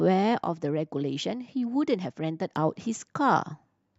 the regulation he wouldn't have rented out his car